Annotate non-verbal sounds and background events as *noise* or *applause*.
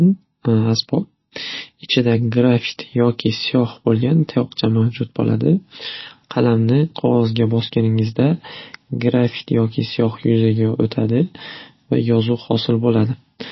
*hesitation* asbob ichida grafit yoki siyoh bo'lgan tayoqcha mavjud bo'ladi. Qalamni qog'ozga bosganingizda grafit yoki siyoh yuzaga o'tadi va yozuv hosil bo'ladi.